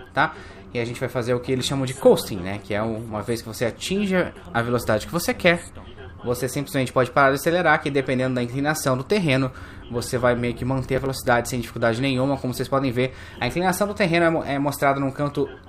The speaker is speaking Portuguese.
tá? E a gente vai fazer o que eles chamam de coasting, né? Que é uma vez que você atinja a velocidade que você quer, você simplesmente pode parar de acelerar, que dependendo da inclinação do terreno, você vai meio que manter a velocidade sem dificuldade nenhuma, como vocês podem ver. A inclinação do terreno é, é mostrada no canto